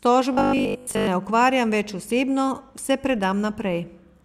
tožbami se ne ukvarjam več osebno, vse predam naprej.